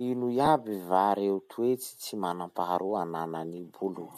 Ino iaby va reo toetsy tsy manam-paharoa anagnan'ny boloky?